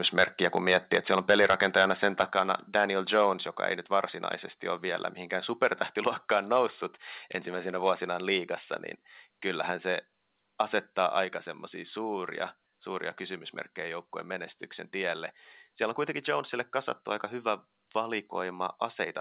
kysymysmerkki, ja kun miettii, että siellä on pelirakentajana sen takana Daniel Jones, joka ei nyt varsinaisesti ole vielä mihinkään supertähtiluokkaan noussut ensimmäisenä vuosinaan liigassa, niin kyllähän se asettaa aika semmoisia suuria, suuria kysymysmerkkejä joukkueen menestyksen tielle. Siellä on kuitenkin Jonesille kasattu aika hyvä valikoima aseita